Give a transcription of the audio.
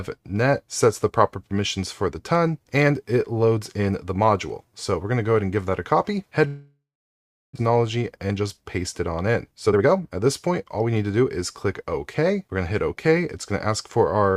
dev.net, sets the proper permissions for the tun, and it loads in the module. So we're going to go ahead and give that a copy, head Synology, and just paste it on in. So there we go. At this point, all we need to do is click OK. We're going to hit OK. It's going to ask for our